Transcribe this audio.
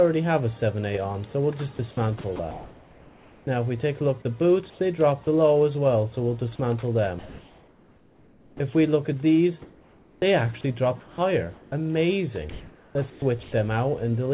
already have a 7-8 on, so we'll just dismantle that. Now if we take a look at the boots, they dropped low as well, so we'll dismantle them. If we look at these, they actually dropped higher. Amazing. Let's switch them out and